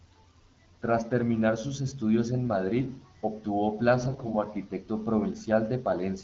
Tras terminar sus estudios en Madrid, obtuvo plaza como arquitecto provincial de Palencia.